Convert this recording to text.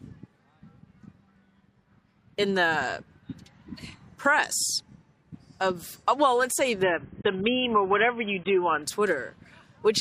in the press of, well, let's say the, the meme or whatever you do on Twitter, which